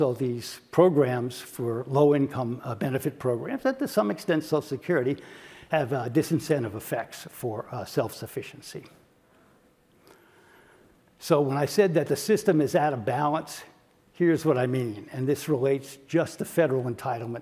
these programs for low-income uh, benefit programs, that to some extent Social Security, have uh, disincentive effects for uh, self-sufficiency. So when I said that the system is out of balance, here's what I mean, and this relates just to federal entitlements